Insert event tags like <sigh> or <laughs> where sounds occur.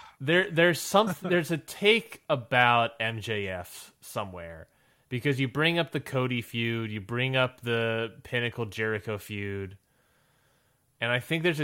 <sighs> there, there's some. <laughs> there's a take about MJF somewhere because you bring up the Cody feud, you bring up the Pinnacle Jericho feud, and I think there's a